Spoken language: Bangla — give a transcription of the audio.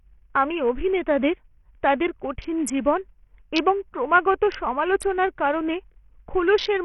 আমি অভিনেতাদের তাদের কঠিন জীবন এবং ক্রমাগত সমালোচনার কারণে খোলসের